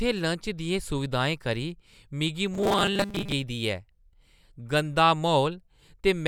lunch दियें सुविधाएं करी मिगी मुहान लग्गी गेदी ऐ- गंदा म्हौल ते